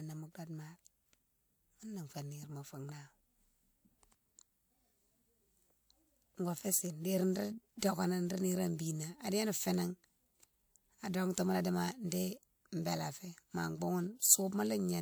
mo kade nani, ghounné fé nirema fou nama. Go fé séne, dérine nro dokénine nro nirone bina adéne fénan adontou mola dima di bélé fé ma boughounne soubma lé gnéné